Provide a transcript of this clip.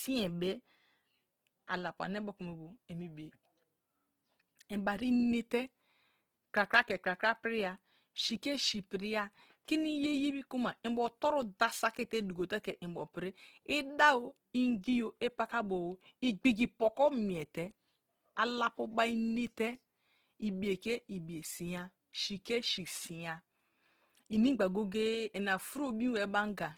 sin be̱ alapu ane mokou me bu amibeye imbari mete kta kra ke kratkera piriya sike si periya kim ye yekuma too totu da satri te dugo te ke mbo pri, ida or ingi o spaka bo o igbigi pokio miete alapu bar anate ibige he ubuje simya si smya mi gba goye goye una furo binbar ke anga